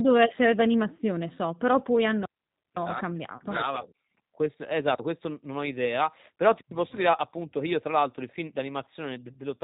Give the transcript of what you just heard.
doveva essere d'animazione, so, però poi hanno esatto, ho cambiato. Brava. Questo, esatto, questo non ho idea, però ti posso dire appunto che io tra l'altro il film d'animazione de-